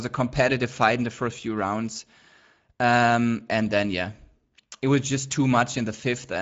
a competitive fight in the first few rounds. Um, and then, yeah, it was just too much in the fifth,